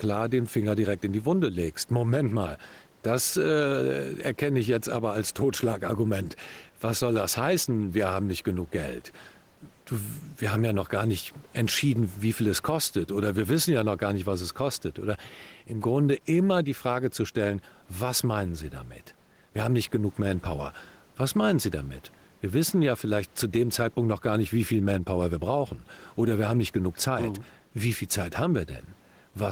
klar den Finger direkt in die Wunde legst. Moment mal, das äh, erkenne ich jetzt aber als Totschlagargument. Was soll das heißen? Wir haben nicht genug Geld. Du, wir haben ja noch gar nicht entschieden, wie viel es kostet oder wir wissen ja noch gar nicht, was es kostet oder im Grunde immer die Frage zu stellen, was meinen Sie damit? Wir haben nicht genug Manpower. Was meinen Sie damit? Wir wissen ja vielleicht zu dem Zeitpunkt noch gar nicht, wie viel Manpower wir brauchen. Oder wir haben nicht genug Zeit. Mhm. Wie viel Zeit haben wir denn? Was